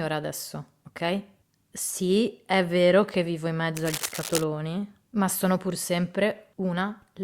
adesso, ok? Sì, è vero che vivo in mezzo agli scatoloni, ma sono pur sempre una